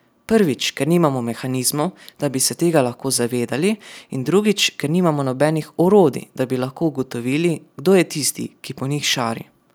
Prvič, ker nimamo mehanizmov, da bi se tega lahko zavedali, in drugič, ker nimamo nobenih orodij, da bi lahko ugotovili, kdo je tisti, ki po njih šari.